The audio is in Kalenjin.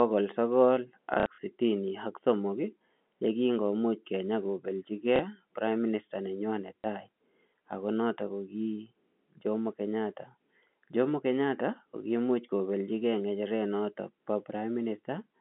bokol sogol ak sitini ak somok, yekingomuch Kenya kobelchikey prime minister nenywa ne tai, ako notok ko ki Jomo Kenyatta. Jomo Kenyatta, ko kimuch kobelchikey ngecheret notok bo prime minister,